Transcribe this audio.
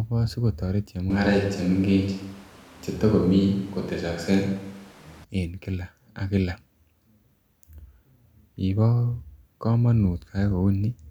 asi kotoret chemungarainik Che mengech cheto komi kotesoksei en kila ak kila kibo kamanut koyai kou ni